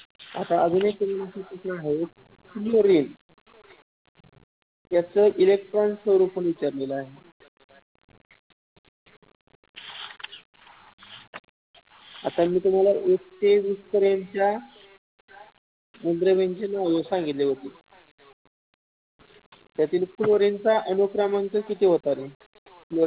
आता अजून एक आहे क्लोरीन याच इलेक्ट्रॉन स्वरूप विचारलेलं आहे आता मी तुम्हाला एक ते वीस पर्यंतच्या नाव सांगितले होते त्यातील क्लोरीनचा अनुक्रमांक किती होता रे क्लोरिनची